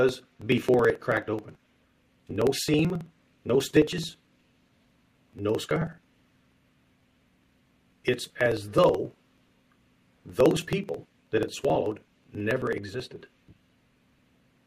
was before it cracked open. No seam, no stitches, no scar. It's as though those people that it swallowed never existed.